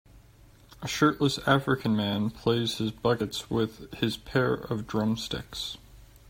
A shirtless African man plays his buckets with his pair of drumsticks.